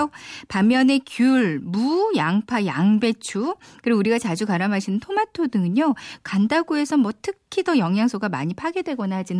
네. 반면에 귤, 무, 양파, 양배추 그리고 우리가 자주 갈아 마시는 토마토 등은요. 간다고 해서 뭐 특히 더 영양소가 많이 파괴되거나 하지는